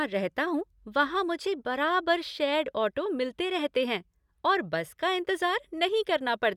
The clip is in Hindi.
रहता हूँ वहाँ मुझे बराबर शेयर्ड ऑटो मिलते रहते हैं और बस का इंतजार नहीं करना